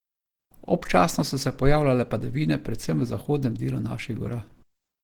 Občasno so se pojavljale padavine predvsem v zahodnem delu naših gora.